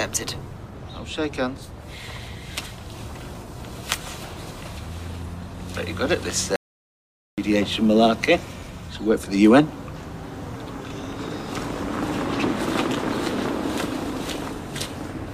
accepted. I'll shake hands. Pretty good at this uh, mediation malarkey. Should work for the UN.